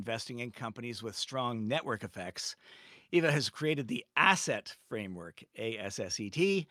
investing in companies with strong network effects. Eva has created the Asset Framework, ASSET,